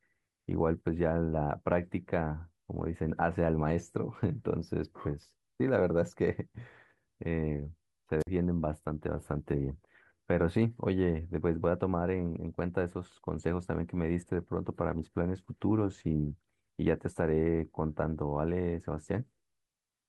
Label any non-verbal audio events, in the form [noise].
Igual pues ya la práctica, como dicen, hace al maestro. [laughs] Entonces, pues sí, la verdad es que [laughs] eh, se defienden bastante, bastante bien. Pero sí, oye, después voy a tomar en, en cuenta esos consejos también que me diste de pronto para mis planes futuros y, y ya te estaré contando, ¿vale, Sebastián?